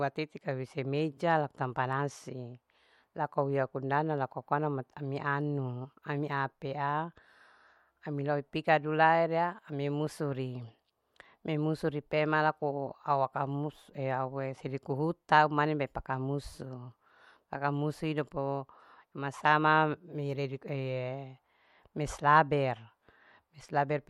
awatiti. lou isi meja laku tanpa nasi lakou ya kundana hokana mat ami anu ami pea amilou pikadu la rea aminusuri mimusuri pe ma lako auka mus ea aue riku huta ami peka musu paka, musu hudipo masama meredikue meslaber. meslaber